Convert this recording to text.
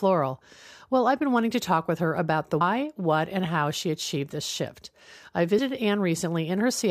Floral, well, I've been wanting to talk with her about the why, what, and how she achieved this shift. I visited Anne recently in her Seattle